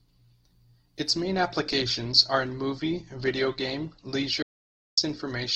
Its main applications are in movie, video game, leisure disinformation